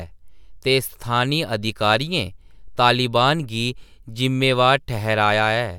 ते स्थानी अधिकारियें तालिबान गी जिम्मेवार ठर्‌हाया ऐ।